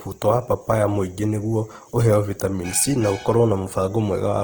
mũbuto wa papaya mũingĩ nĩguo ũheo bitamini C na ũkorũo na mũbango mwega wa